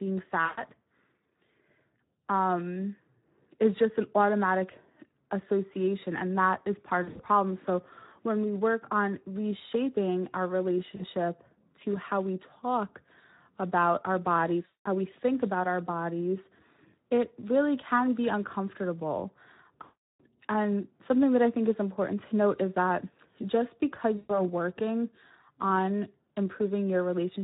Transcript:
being fat um, is just an automatic association, and that is part of the problem. So, when we work on reshaping our relationship to how we talk about our bodies how we think about our bodies, it really can be uncomfortable. and something that I think is important to note is that just because working on improving your relationship